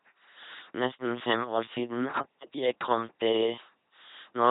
nesten fem år siden at jeg kom til